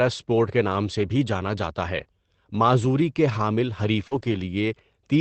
sport' کے نام سے بھی جانا جاتا ہے، معذوری کے حامل حریفوں کے لیے تیر